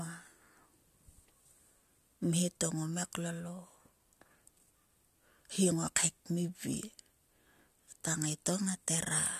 ma mhe to ngoma ngai lol o hi ngo khek kmivie ngota ngai to ngat heva